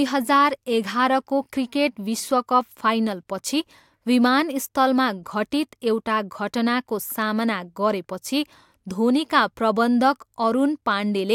हजार एघाह्रको क्रिकेट विश्वकप फाइनलपछि विमानस्थलमा घटित एउटा घटनाको सामना गरेपछि धोनीका प्रबन्धक अरुण पाण्डेले